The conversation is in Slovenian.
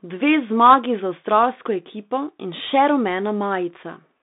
Dve zmagi z avstralsko ekipo in še rumena majica.